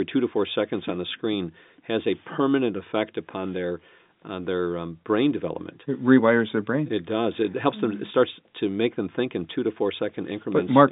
two to four seconds on the screen has a permanent effect upon their on uh, their um, brain development. It rewires their brain. It does. It helps them. It starts to make them think in two to four second increments. But Mark,